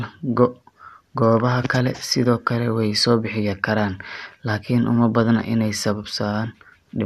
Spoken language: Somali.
goobaha kale sidoo kale way soo bixi karaan, laakiin uma badna inay sababaan